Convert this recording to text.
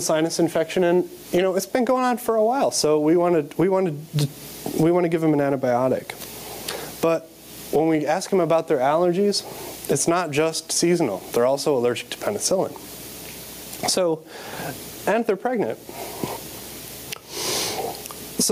sinus infection, and you know it's been going on for a while. So we want we wanted to we want to give them an antibiotic, but when we ask them about their allergies, it's not just seasonal. They're also allergic to penicillin. So, and if they're pregnant,